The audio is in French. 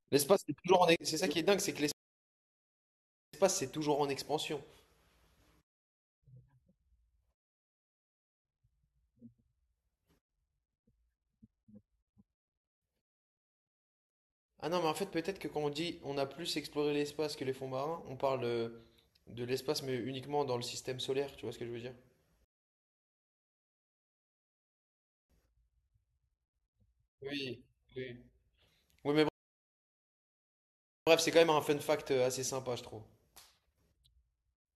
L'espace, c'est toujours en... ex- C'est ça qui est dingue, c'est que l'espace, c'est toujours en expansion. Ah non, mais en fait, peut-être que quand on dit on a plus exploré l'espace que les fonds marins, on parle euh, de l'espace, mais uniquement dans le système solaire, tu vois ce que je veux dire? Oui, oui. Oui, mais bref, c'est quand même un fun fact euh, assez sympa, je trouve.